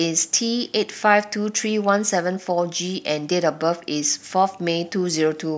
is T eight five two three one seven four G and date of birth is fourth May two zero two